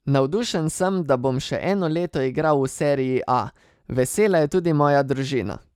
Navdušen sem, da bom še eno leto igral v serii A, vesela je tudi moja družina.